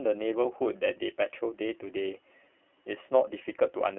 the neighbourhood that they patrol day to day it's not difficult to